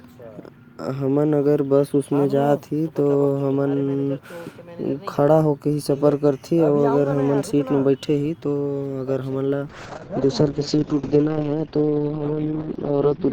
हमन बस उस में जाथि तो खड़ा होके जाथि अगर बेट थी। अगर महिला अउ बुजुर्ग खड़े होथी तो अदब से बात करथी। अउ महतारी ददा कह कर उमन